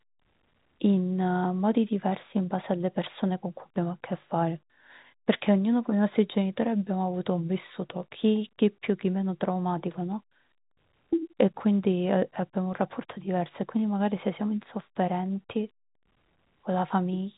in eh, modi diversi in base alle persone con cui abbiamo a che fare. Perché ognuno con i nostri genitori abbiamo avuto un vissuto, chi, chi più, chi meno traumatico, no? E quindi eh, abbiamo un rapporto diverso. E quindi magari se siamo insofferenti con la famiglia,